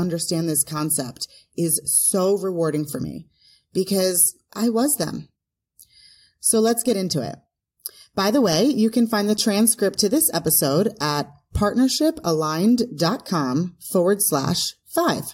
understand this concept is so rewarding for me because I was them. So let's get into it. By the way, you can find the transcript to this episode at partnershipaligned.com forward slash five.